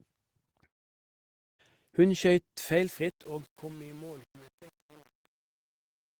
Hun skøyt feilfritt og kom i mål 23 sekunder bak bronsen.